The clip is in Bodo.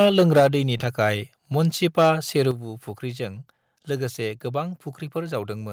लोंग्रा दैनि थाखाय मन्चिप्पा चेरुवु फुख्रिजों लोगोसे गोबां फुख्रिफोर जावदोंमोन।